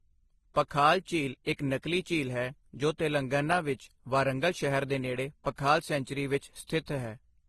ਪਖਾਲ ਝੀਲ ਇੱਕ ਨਕਲੀ ਝੀਲ ਹੈ ਜੋ ਤੇਲੰਗਾਨਾ ਵਿੱਚ ਵਾਰੰਗਲ ਸ਼ਹਿਰ ਦੇ ਨੇੜੇ ਪਖਾਲ ਸੈਂਚਰੀ ਵਿੱਚ ਸਥਿਤ ਹੈ।